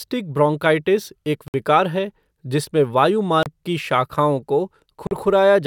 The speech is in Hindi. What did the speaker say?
प्लास्टिक ब्रोंकाइटिस एक विकार है जिसमें वायुमार्ग की शाखाओं को खुरखुराया